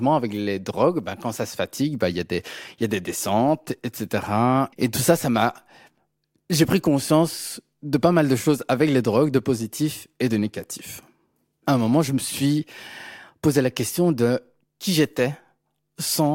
avec les drogues, ben, quand ça se fatigue, ben, il y, a des, y a des descentes, etc. Et tout ça, ça m'a. J'ai pris conscience de pas mal de choses avec les drogues, de positifs et de négatifs. À un moment, je me suis posé la question de qui j'étais sans